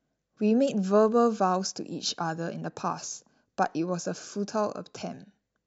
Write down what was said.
we made verbal vows to each other in the past but it was a futile attempt